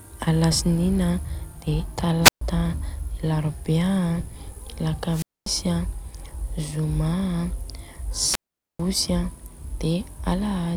Alatsinina an, de talata an, larobia an, lakamisy an, zoma an, sabotsy de alahady.